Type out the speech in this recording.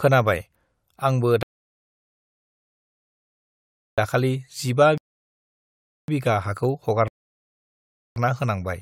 खोनाबाय आं बो दाखालि जिबा बिघा ह्वाखौ हगारना होनांबाय